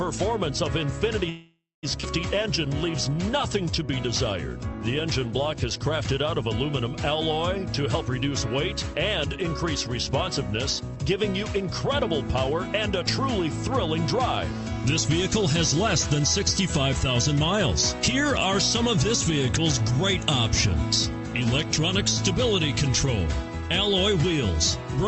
performance of Infiniti's Q50 engine leaves nothing to be desired. The engine block is crafted out of aluminum alloy to help reduce weight and increase responsiveness, giving you incredible power and a truly thrilling drive. This vehicle has less than 65,000 miles. Here are some of this vehicle's great options. Electronic stability control, alloy wheels,